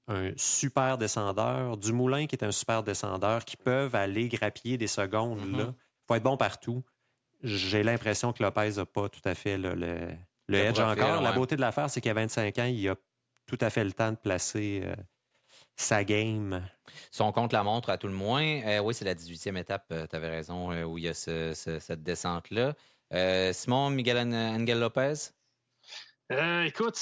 un super descendeur, du moulin qui est un super descendeur, qui peuvent aller grappiller des secondes. Mhm. là. Il faut être bon partout. J'ai l'impression que Lopez n'a pas tout à fait le, le, edge encore. La beauté de l'affaire, c'est qu'à 25 ans, il a tout à fait le temps de placer euh, sa game. Son compte la montre à tout le moins. Euh, oui, c'est la 18e étape, euh, tu avais raison, où il y a cette descente-là. Simon Miguel Angel Lopez? Euh, écoute,